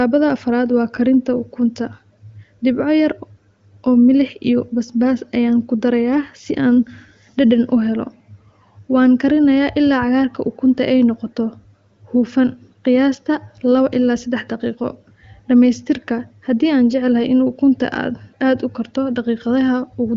tilabada afaraad waa karintaa ukuntaa, dibcaa yar o millix iyo basbas ayan kudareyaa si an daden u helo, wan kalineya ila cagarta ukunta ee noqoto hufan, qiyasta lawo ila sadax daqiqa, damestirka hadii an jeclay in ukuntaa aad u karto daqiqadaha ugu